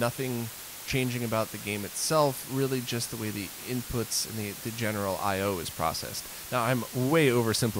nothing changing about the game itself, really just the way the inputs and the, the general I/O is processed. Now, I'm way oversimplifying